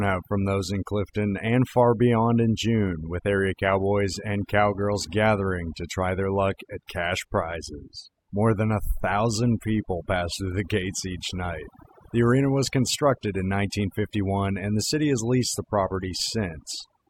turnout from those in Clifton and far beyond in June, with area cowboys and cowgirls gathering to try their luck at cash prizes. More than a thousand people passed through the gates each night. The arena was constructed in 1951, and the city has leased the property since.